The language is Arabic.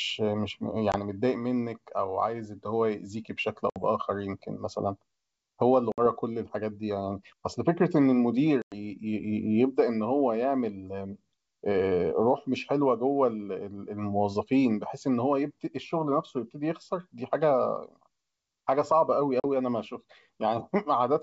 مش يعني متضايق منك او عايز ان هو يأذيكي بشكل او باخر يمكن مثلا هو اللي كل الحاجات دي يعني اصل فكره ان المدير ي- ي- يبدا ان هو يعمل آم، آه، روح مش حلوه جوه ال- ال- الموظفين بحيث ان هو يبتدي الشغل نفسه يبتدي يخسر دي حاجه حاجه صعبه قوي قوي انا ما اشوف يعني عاده